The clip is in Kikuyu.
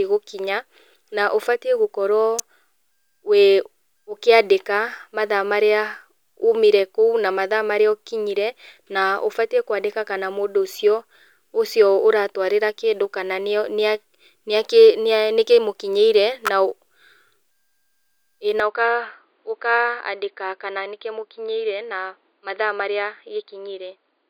gũkinya, na ũbatiĩ gũkorwo wĩ ũkĩandĩka mathaa marĩa umire kũu na mathaa marĩa ũkinyire, na ũbatiĩ kwandĩka kana mũndũ ũcio ũcio ũratwarĩra kĩndũ kana nĩ nĩa nĩakĩ nĩkĩmũkinyĩire, na ũ ĩ na ũka ũkandĩka kana nĩkĩmũkinyĩire, na mathaa marĩa gĩkinyire.